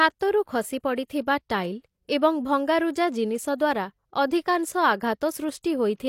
ଛାତରୁ ଖସିପଡ଼ିଥିବା ଟାଇଲ୍ ଏବଂ ଭଙ୍ଗାରୁଜା ଜିନିଷ ଦ୍ୱାରା ଅଧିକାଂଶ ଆଘାତ ସୃଷ୍ଟି ହୋଇଥିଲା